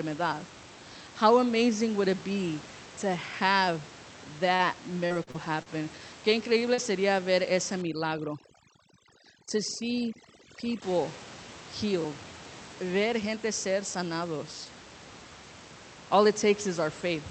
enfermedad. How amazing would it be to have that miracle happen. Qué increíble sería ver ese milagro. To see people healed. Ver gente ser sanados. All it takes is our faith.